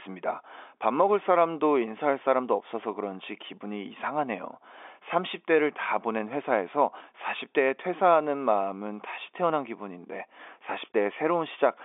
있습니다. 밥 먹을 사람도 인사할 사람도 없어서 그런지 기분이 이상하네요. 30대를 다 보낸 회사에서 40대에 퇴사하는 마음은 다시 태어난 기분인데 40대의 새로운 시작